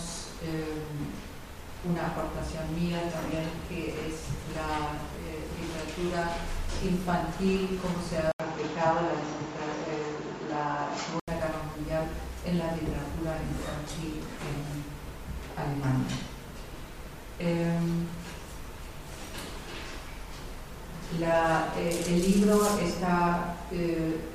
eh, una aportación mía también que es la eh, literatura infantil, cómo se ha reflejado la, la, Segunda Guerra Mundial en la literatura infantil en Alemania. Em, el libro está